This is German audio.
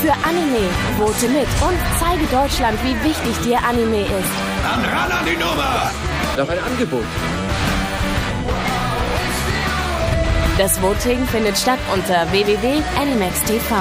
für Anime. Vote mit und zeige Deutschland, wie wichtig dir Anime ist. Dann ran an die Nummer! doch ein Angebot. Das Voting findet statt unter www.animextv.de.